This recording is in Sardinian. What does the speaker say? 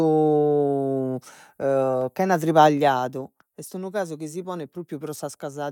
casu chena tribagliadu est unu casu chi si ponet propriu pro sas casadinas,